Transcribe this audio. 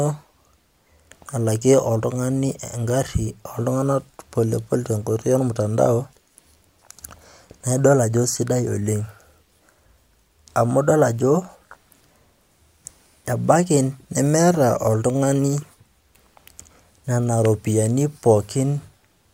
nalakiee oltung'ani eng'ari ooltung'ana polepole tenkoitoi olmutandao, naa idol ajo sidai oleng', amu idol ajo, ebaiki nemeata oltung'ani nena ropiani pookin